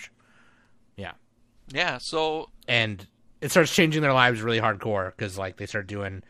yeah yeah so and it starts changing their lives really hardcore because like they start doing